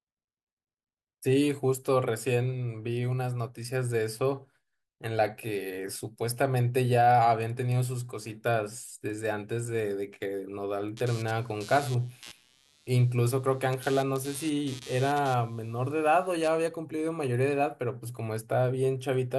Sí, justo recién vi unas noticias de eso en la que supuestamente ya habían tenido sus cositas desde antes de, de que Nodal terminara con Casu. Incluso creo que Ángela, no sé si era menor de edad o ya había cumplido mayoría de edad, pero pues como estaba bien chavita,